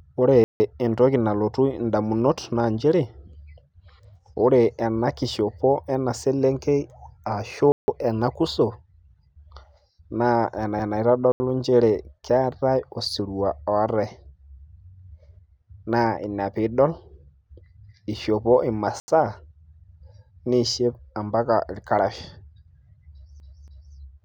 Ore entoki nalotu indamunot naa njere, ore enakishopo ena selenkei, ashu ena kuso, naa enaitodolu njere keetai osirua oatai. Na ina piidol ishopo imasaa, nishop ampaka irkarash.